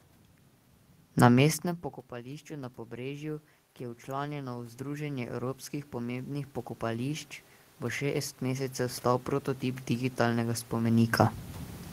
Na mestnem pokopališču na Pobrežju, ki je včlanjeno v združenje evropskih pomembnih pokopališč, bo šest mesecev stal prototip digitalnega spomenika.